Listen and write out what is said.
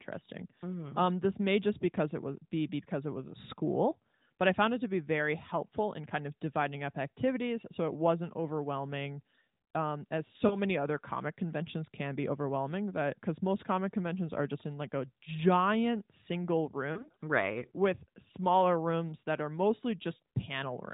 interesting. Mm-hmm. Um, this may just because it was be because it was a school, but I found it to be very helpful in kind of dividing up activities, so it wasn't overwhelming um, as so many other comic conventions can be overwhelming that because most comic conventions are just in like a giant single room right with smaller rooms that are mostly just panel